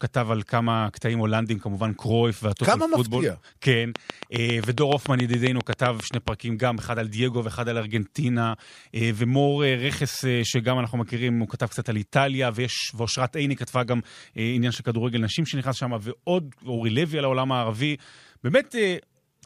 כתב על כמה קטעים הולנדים, כמובן קרויף והטוטל פוטבול. כמה מפתיע. כן, אה, ודור הופמן ידידנו כתב שני פרקים גם, אחד על דייגו ואחד על ארגנטינה, אה, ומור אה, רכס, שגם אנחנו מכירים, הוא כתב קצת על איטליה, ויש, ואושרת עיני כתבה גם עניין של כדורגל נשים שנכנס שם, ועוד אורי לוי על העולם הערבי. באמת,